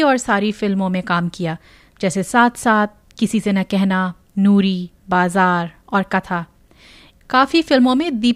और सारी फिल्मों में काम किया जैसे साथ साथ किसी से न कहना नूरी बाजार और कथा काफ़ी फिल्मों में दीप्ति